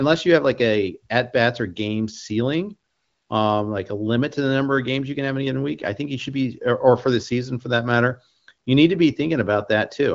unless you have like a at bats or game ceiling, um, like a limit to the number of games you can have in a given week. I think you should be, or, or for the season for that matter, you need to be thinking about that too.